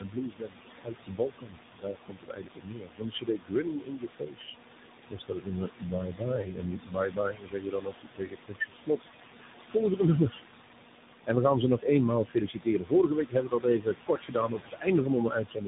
bluesband uit de Balkan. Daar komt het eigenlijk op neer. Dan de CD Grinning in Your Face. Was dat het nummer Bye Bye. En Bye Bye zeggen we dan ook tegen Texas Vlot. Volgende nummer. En we gaan ze nog eenmaal feliciteren. Vorige week hebben we dat even kort gedaan op het einde van onze uitzending.